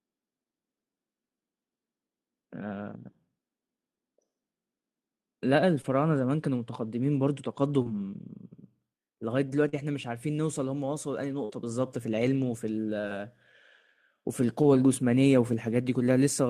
آه. لأ، الفراعنة زمان كانوا متقدمين برضه تقدُّم لغاية دلوقتي إحنا مش عارفين نوصل هم وصلوا لأنهي نقطة بالضبط في العلم وفي ال وفي القوة الجسمانية وفي الحاجات دي كلّها، لسه